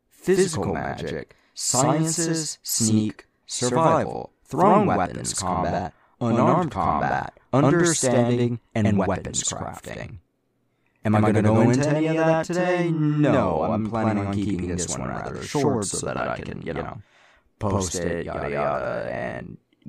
physical magic, sciences, sneak, survival, thrown weapons combat, unarmed combat, understanding, and weapons crafting. Am I going to go into any of that today? No, I'm planning on keeping this one rather short so that I can, you know, post it, yada yada, and